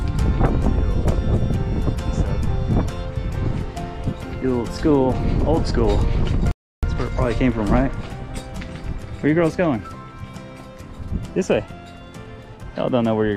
old school, old school. That's where it probably came from, right? Where you girls going? This way. Y'all don't know where you're